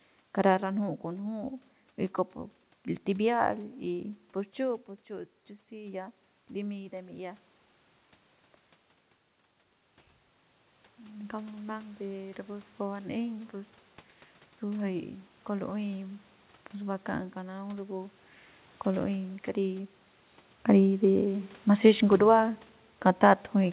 kara runju kunju y kupu tibia'al y pus chu chu si ya limy de mi'ia kauk munumang de rapu se kua ban'eiñ pus rapu kua lu'uey baka'ang kanaung rapu kua lu'uey kari kari de masix ngurua katat juy